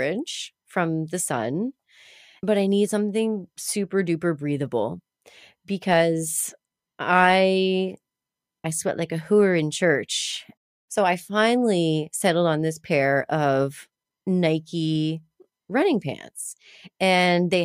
coverage from the sun but I need something super duper breathable because I I sweat like a hooer in church. So I finally settled on this pair of Nike running pants. And they